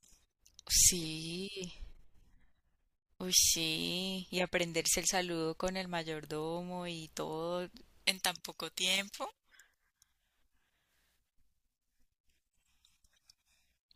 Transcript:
Sí. Uy, sí. Y aprenderse el saludo con el mayordomo y todo en tan poco tiempo.